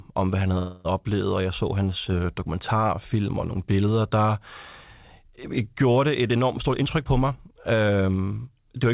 om, hvad han havde oplevet, og jeg så hans øh, dokumentarfilm og nogle billeder, der øh, gjorde det et enormt stort indtryk på mig. Øh, det var